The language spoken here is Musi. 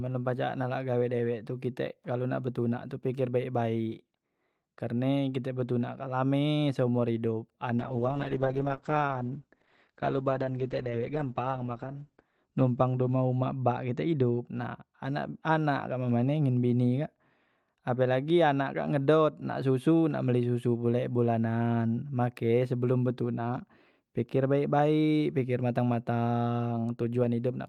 man la pacak nak la gawe dewek tu kite kalu nak betunak tu piker baek baek karne kite betunak kak lame seomor idop anak uwang nak di bagi makan kalu badan kite dewek gampang makan numpang humah wong mak bak kite idop na anak kak na mak mane ngan bini kak apelagi anak kak ngedot nak susu nak beli susu pule bulanan make e sebelum betunak piker baek baek pikir matang matang tujuan idop nak